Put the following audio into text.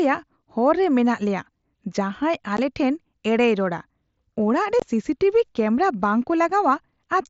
ᱨᱮᱭᱟᱜ ᱦᱚᱨ ᱨᱮ ᱢᱮᱱᱟᱜ ᱞᱮᱭᱟ ᱡᱟᱦᱟᱸᱭ ᱟᱞᱮ ᱴᱷᱮᱱ ᱮᱲᱮᱭ ᱨᱚᱲᱟ, ᱚᱲᱟᱜ ᱨᱮ ᱥᱤᱥᱤ ᱴᱤᱵᱷᱤ ᱠᱮᱢᱵᱨᱟ ᱵᱟᱝ ᱠᱚ ᱞᱟᱜᱟᱣᱟ ᱟᱨ